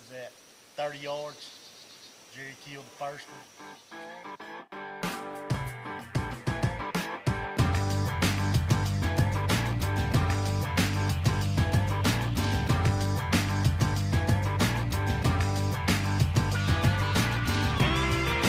is that, 30 yards? Jerry Keel the first one.